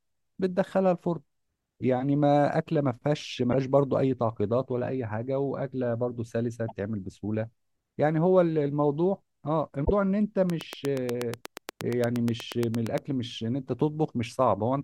بتدخلها الفرن يعني ما اكله ما فيهاش ما فيهاش برضو اي تعقيدات ولا اي حاجه واكله برضو سلسه تتعمل بسهوله يعني هو ال- الموضوع اه الموضوع ان انت مش آه، يعني مش من الاكل مش ان انت تطبخ مش صعب هو انت